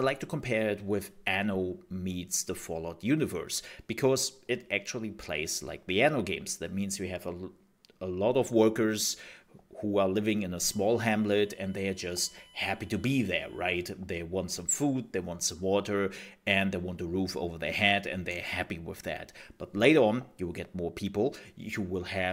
like to compare it with Anno meets the Fallout universe because it actually plays like the Anno games. That means you have a a lot of workers who are living in a small hamlet and they are just happy to be there, right? They want some food, they want some water, and they want a roof over their head, and they're happy with that. But later on, you will get more people. You will have